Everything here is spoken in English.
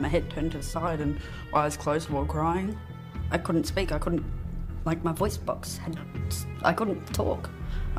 my head turned to the side and eyes closed while crying. I couldn't speak, I couldn't like my voice box had, I couldn't talk. I